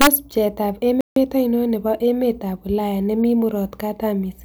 Tos' pcheetap emet ainon ne po emetap ulaya nemi murot katam misiing'